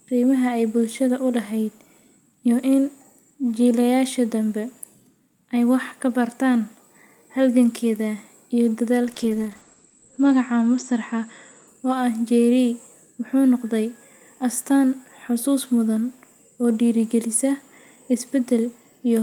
qimaha ee bulshaada u laheed in jilayasha danbe ee wax ka bartan halgankedha iyo dathalkedha, magaca masraxa oo ah njeri muxuu noqdee astan xusus mudhan oo dira galisa isbadal iyo